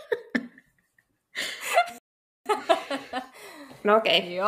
no okei. Okay.